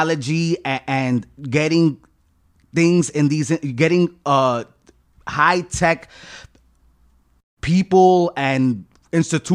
technology and, getting things in these getting uh high tech people and institutions